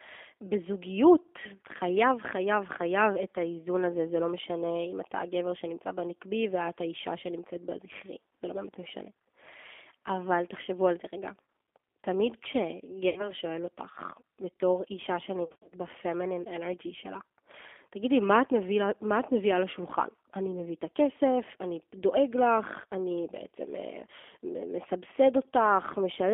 בזוגיות חייב, חייב, חייב את האיזון הזה. זה לא משנה אם אתה הגבר שנמצא בנקבי ואת האישה שנמצאת בזה. זכרי, זה לא באמת משנה. אבל תחשבו על זה רגע. תמיד כשגבר שואל אותך, בתור אישה שנמצאת בפמינין אנרגי שלה, תגידי, מה את, מביא, מה את מביאה לשולחן? אני מביא את הכסף, אני דואג לך, אני בעצם אה, מסבסד אותך, משלם